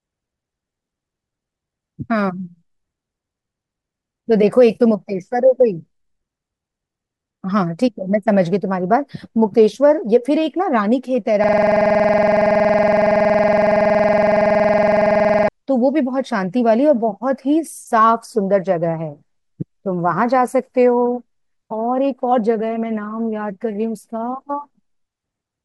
हाँ तो देखो एक तो मुक्तेश्वर हो गई हाँ ठीक है मैं समझ गई तुम्हारी बात मुक्तेश्वर ये फिर एक ना रानी खेत है तो वो भी बहुत शांति वाली और बहुत ही साफ सुंदर जगह है तुम वहां जा सकते हो और एक और जगह है मैं नाम याद कर रही हूँ उसका